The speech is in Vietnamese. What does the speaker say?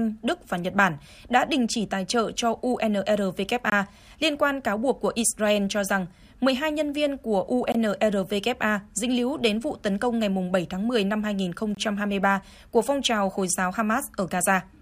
Đức và Nhật Bản, đã đình chỉ tài trợ cho UNRWA liên quan cáo buộc của Israel cho rằng 12 nhân viên của UNRWA dính líu đến vụ tấn công ngày 7 tháng 10 năm 2023 của phong trào Hồi giáo Hamas ở Gaza.